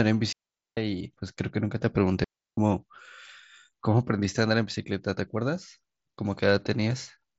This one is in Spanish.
en bicicleta y, pues, creo que nunca te pregunté cómo, cómo aprendiste a andar en bicicleta, ¿te acuerdas? ¿Cómo qué edad tenías?